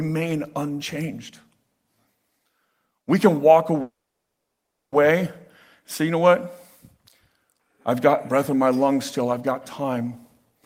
remain unchanged. We can walk away, say, you know what? I've got breath in my lungs still. I've got time.